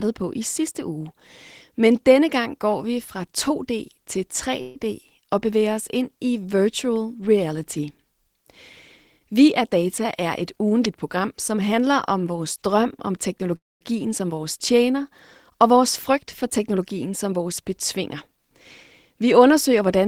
på i sidste uge. Men denne gang går vi fra 2D til 3D og bevæger os ind i virtual reality. Vi er Data er et ugenligt program, som handler om vores drøm om teknologien som vores tjener og vores frygt for teknologien som vores betvinger – vi undersøger, hvordan